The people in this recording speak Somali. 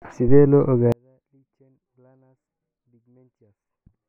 Sidee loo ogaadaa lichen planus pigmentosus?